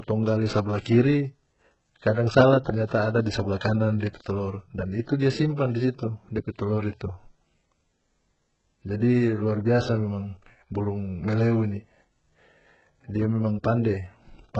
tong gale sabla kiri kadang salah ternyata ada di sabla kanan depe tolor dan itu dia simpan di situ depe tolor itu jadi luar biasa memang burung meleu ini dia memang pande